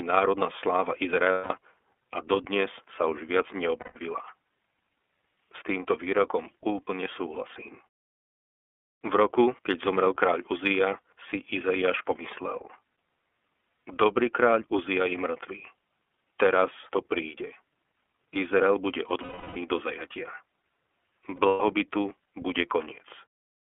národná sláva Izraela a dodnes sa už viac neobnovila. S týmto výrokom úplne súhlasím. V roku, keď zomrel kráľ Uzia, si Izaiáš pomyslel. Dobrý kráľ Uzia je mŕtvý. Teraz to príde. Izrael bude odvlečený do zajatia. Blahobytu bude koniec.